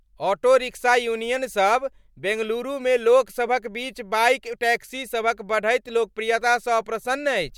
Auto rickshaw union सब बेंगलुरुमे लोकसभक बीच बाइक टैक्सीसभक बढ़ैत लोकप्रियतासँ अप्रसन्न अछि।